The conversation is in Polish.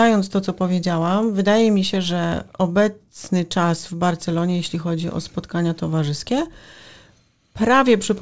to, co powiedziałam, wydaje mi się, że obecny czas w Barcelonie, jeśli chodzi o spotkania towarzyskie, prawie